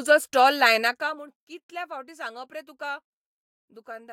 तुजो स्टॉल लायनाका म्हूण कितलें फावटीं सांगप रे तुका? दुकानदार